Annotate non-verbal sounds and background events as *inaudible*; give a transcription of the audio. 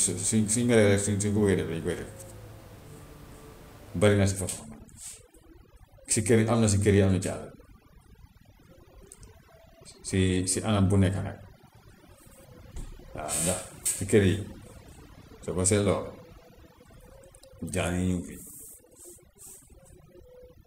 suñ suñ suñ meree rek suñ suñ buggee def dañ koy def *noise* bari na si façon nag *noise* si kër yi am na si kër yi am na ci àll bi *noise* si si anam bu nekk nag, waaw *noise* ndax kër yi soo ko seetloo *noise* jaan yi ñu ngi fi *noise*